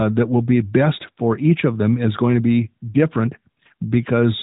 that will be best for each of them is going to be different because